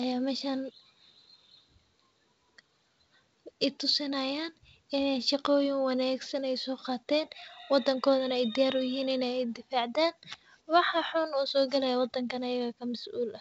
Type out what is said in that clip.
aya meshan itusinaya inay shaqoyin wanagasan ay so qaten wadankodana ay diyar u yihin inay difacdan wxa xun o sogalahayo wadankana aya kamasulah.